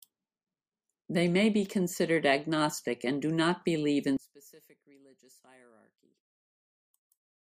They may be considered agnostic and do not believe in specific religious hierarchy.